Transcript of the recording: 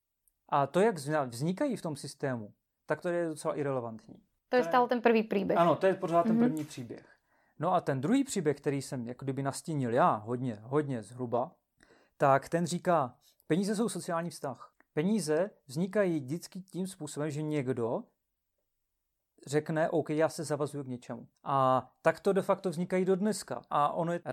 A to, jak vznikají v tom systému, tak to je docela irrelevantní. To je stále ten první příběh. Ano, to je pořád mm-hmm. ten mhm. první příběh. No a ten druhý příběh, který jsem jako kdyby nastínil já hodně, hodně zhruba, tak ten říká, peníze jsou sociální vztah. Peníze vznikají vždycky tím způsobem, že někdo řekne, OK, já se zavazuju k něčemu. A tak to de facto vznikají do dneska. A ono je